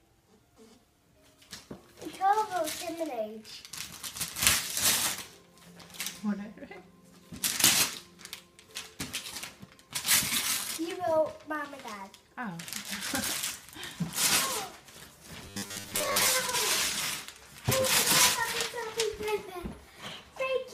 It's over lemonade. Whatever. He wrote mom and dad.